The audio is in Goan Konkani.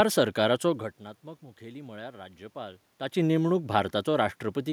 सरकाराचो घटनात्मक मुखेली म्हळ्यार राज्यपाल, ताची नेमणूक भारताचो राश्ट्रपती